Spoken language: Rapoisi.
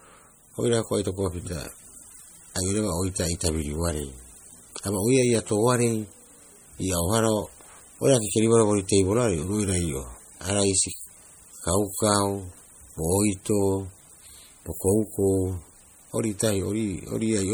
oira hioko'i a itokopapita ai'orebaa itaa ii tabirioarei. Aba'uiaa iiatooarei iia'ooharao o akeeribohara teiboroarei oru oira ii'oo araisi kaukau bo oitoo boori'i bo koukou ori'ii tahio ori'ii ai'oro